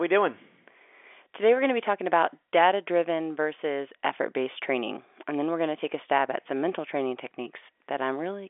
we doing? Today we're going to be talking about data driven versus effort based training. And then we're going to take a stab at some mental training techniques that I'm really